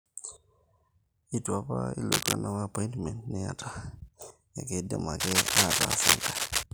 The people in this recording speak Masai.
eitu apa ilotu enapa appointment niyata, ekidim ake ataas enkae?